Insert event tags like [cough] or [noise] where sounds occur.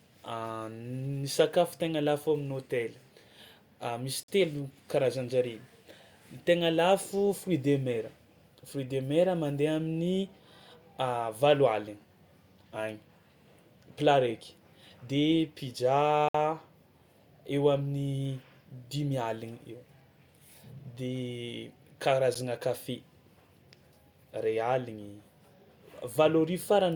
[hesitation] Ny sakafo tegna lafo amin'ny hôtely [hesitation] misy telo ny karazan-jare: tegna lafo fuit de mer fruit de mer mandeha amin'ny [hesitation] valo aligny agny kilao raiky de pizza eo amin'ny dimy aligny eo de karazagna kafe ray aligny, valo arivo farany